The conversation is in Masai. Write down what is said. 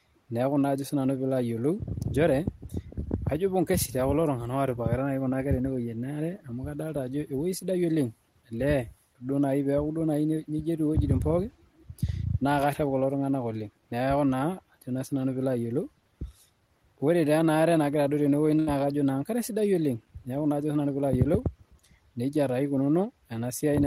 Neeku naa ajo sinanu piilo ayielou nchere, kajo pongesi tekulo tunganak ootipikakitia kuna kere enewuoji enaare. Amu kadolita ajo ewoji sidai oleng, olee wore duo naaji peeku nejia etiu iwejitin pookin, naa karep kulo tunganak oleng'. Neeku naa, ajo naa sinanu piilo ayielou, wore taa enaare nakira adou tenewoji naa kajo naa enkare sidai oleng', neeku ajo naa sinanu piilo ayielou, nejia taa ikununuo ena siai